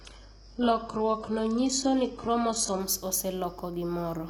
Lokruokno nyiso ni chromosomes oseloko gimoro.